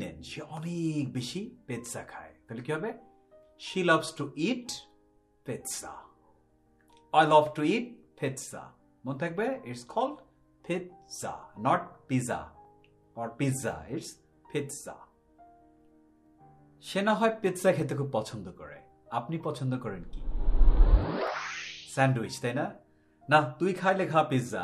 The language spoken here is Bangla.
চিনেন সে অনেক বেশি পেৎসা খায় তাহলে কি হবে she loves to eat pizza I love to eat pizza মনে থাকবে it's called pizza not pizza or pizza it's pizza সে না হয় পেৎসা খেতে খুব পছন্দ করে আপনি পছন্দ করেন কি স্যান্ডউইচ তাই না না তুই খাইলে খা পিৎজা